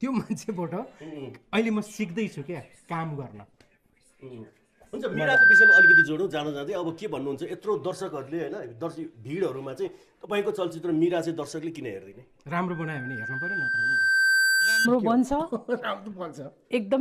त्यो मान्छेबाट अहिले म सिक्दैछु क्या काम गर्न हुन्छ मिराको विषयमा अलिकति जोडौँ जान जाँदै अब के भन्नुहुन्छ यत्रो दर्शकहरूले होइन दर्शक भिडहरूमा चाहिँ तपाईँको चलचित्र मिरा चाहिँ दर्शकले किन हेरिदिने राम्रो बनायो भने हेर्नु पऱ्यो न त राम्रो बन्छ राम्रो बन्छ एकदम